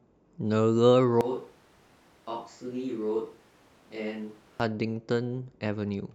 Nallur Road Oxley Road and Huddington Avenue